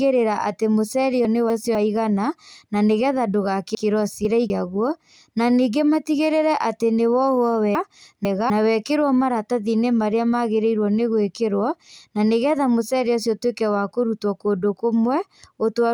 atĩ mũcere ũcio nĩwaigana, na nĩgetha ndũgakĩre ikĩro ciaguo, na ningĩ matigĩrĩre atĩ nĩwohwo wega, na wekĩrwo maratathi-inĩ marĩa magĩrĩire nĩ gwĩkĩrwo, na nĩgetha mũcere ũcio ũtuĩke wa kũrutwo kũndũ kũmwe, ũtwarwo